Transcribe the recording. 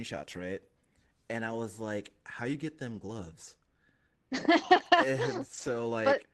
screenshots, right? And I was like, how you get them gloves? and so like but-